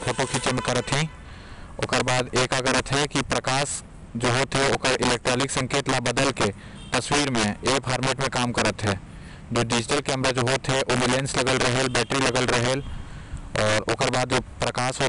फोटो ल गिछे म कार्थी ए का करत हे कि जो प्रकाश रहल ओकर इलेक्ट्रॉनिक पद्धति ला बदल के ए फार्मेट म काम करते। डिजिटल कैमरा म लेंस लगे रहते आऊ ओकर आगे म स्क्रीन रहेल। बैट्री लगे रहल आऊ ओकर बाद का हावत हे कि जो प्रकाश